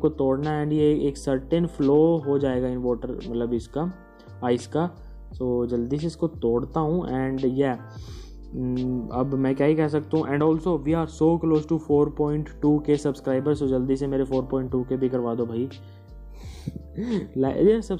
तोड़ना है एंड ये एक सर्टेन फ्लो हो जाएगा इन वाटर मतलब इसका आइस का सो so, जल्दी से इसको तोड़ता हूँ एंड यह mm, अब मैं क्या ही कह सकता हूँ and also we are so close to two K subscriber so जल्दी से मेरे टू के भी करवा दो भाई ये